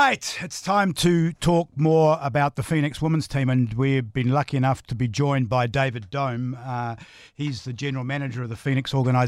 right, it's time to talk more about the Phoenix women's team, and we've been lucky enough to be joined by David Dome. Uh, he's the general manager of the Phoenix organisation.